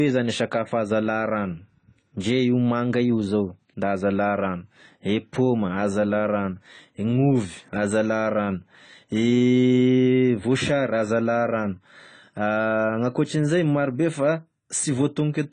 zany e sakafo azo ala rano ndre io manga io zao da azo ala rano ,e pôma azo ala rano gn'ovy azo ala rano e voasary azo ala rano aaaa gn'akotrin'izay maro be fa sy voatognoko